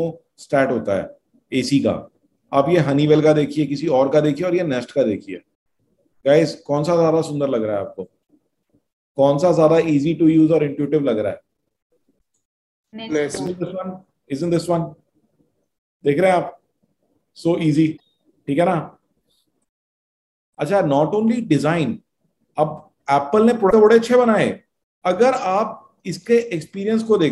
Start होता है AC का आप ये हनीवेल का देखिए किसी और का देखिए और ये नेस्ट का देखिए गाइस कौन सा ज्यादा सुंदर लग रहा है आपको कौन सा ज्यादा इजी टू यूज और इंट्यूटिव लग रहा है Isn't this one? Isn't this one? देख रहे हैं आप सो इजी ठीक है ना अच्छा नॉट ओनली डिजाइन अब एप्पल ने प्रोडक्ट तो बड़े अच्छे बनाए अगर आप इसके एक्सपीरियंस को